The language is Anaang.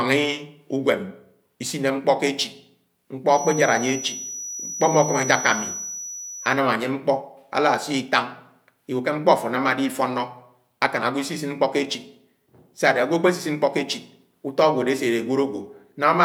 eñwánga uñwém ìsinéké ñkpọ ké echid. Ñkpo ákpéjàd anye echid ìkpọmọkọmọ ejàhà ami anam ánye álasio ìtáng ìwó ke ñkpọ afo ànámàde ifọnọ àkán agwo isisin ñkpọ ké èchid sade agwo akpe sisin ñkpọ ké echid ùtó ágwo àdé asèdé ànwéd àgwo ñángá ámá